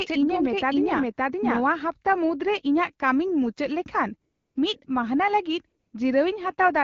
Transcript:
ᱢᱟᱪᱮᱫ ᱜᱚᱢᱠᱮ ᱤᱧᱮ ᱢᱮᱛᱟᱫᱤᱧᱟ ᱱᱚᱣᱟ ᱦᱟᱯᱛᱟ ᱢᱩᱫᱨᱮ ᱤᱧᱟᱜ ᱠᱟᱹᱢᱤᱧ ᱢᱩᱪᱟᱹᱫ ᱞᱮᱠᱷᱟᱱ ᱢᱤᱫ ᱢᱟᱹᱱᱦᱟᱹ ᱞᱟᱹᱜᱤᱫ ᱡᱤᱨᱟᱹᱣᱤᱧ ᱦᱟᱛᱟᱣ